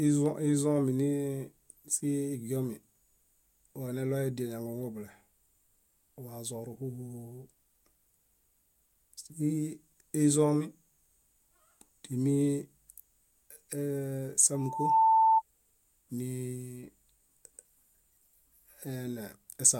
Ínoheizõmi ni síhi igiomi, waneloyadiel yaŋoŋobule, oazõru húhuhu síhiizõmi timi sámuko niesaame.